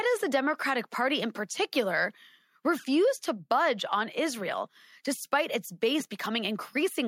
does the Democratic Party in particular refuse to budge on Israel despite its base becoming increasingly